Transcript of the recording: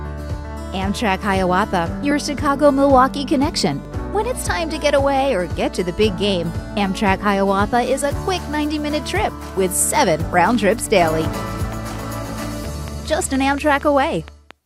Amtrak Hiawatha, your Chicago Milwaukee connection. When it's time to get away or get to the big game, Amtrak Hiawatha is a quick 90 minute trip with seven round trips daily. Just an Amtrak away.